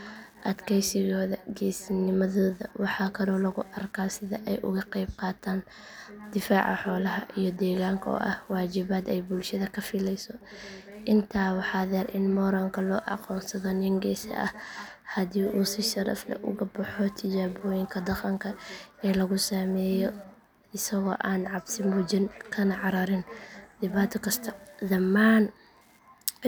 adkaysigooda. Geesinimadooda waxaa kaloo lagu arkaa sida ay uga qeyb qaataan difaaca xoolaha iyo deegaanka oo ah waajibaad ay bulshada ka filayso. Intaa waxaa dheer in moranka loo aqoonsado nin geesi ah haddii uu si sharaf leh uga baxo tijaabooyinka dhaqanka ee lagu sameeyo, isagoo aan cabsi muujin kana cararin dhibaato kasta. Dhammaan